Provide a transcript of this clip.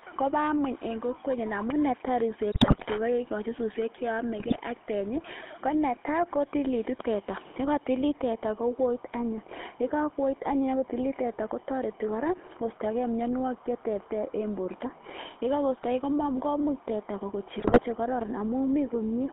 koba amuny en kokwenyu amun ne tai ribsetab tuga kekochi suswek che yame gei ak tenyi ko netai kotililitu teta. Ye kotililit teta kowoit anyun, ye kakuwoit anyun akutililit teta kotoreti kora koistogei mianwokik che terter en borta. Ye kakisto gei komuam komuch teta kokon chego che kororon amun mi komie